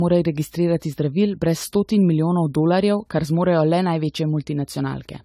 more registrirati zdravil brez stotin milijonov dolarjev, kar zmorejo le največje multinacionalke.